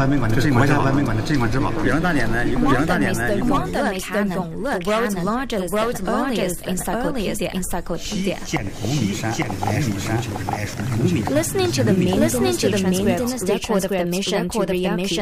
Among them is the Yongle Canon, the world's largest and earliest encyclopedia. Listening to the Ming dynasty transcripts record of the mission